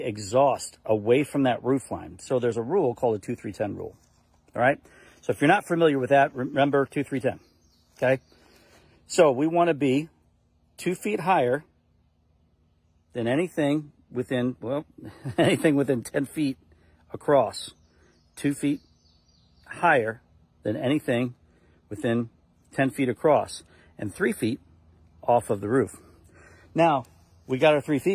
exhaust away from that roof line. So there's a rule called the 2-3-10 rule. All right. So if you're not familiar with that, remember 2, 3, 10. Okay? So we want to be 2 feet higher than anything within, well, anything within 10 feet across. 2 feet higher than anything within 10 feet across and 3 feet off of the roof. Now, we got our 3 feet.